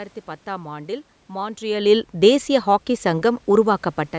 தொள்ளாயிரத்து பத்தாம் ஆண்டில், மான்ட்ரீலில் தேசிய ஹாக்கி சங்கம் உருவாக்கப்பட்டது.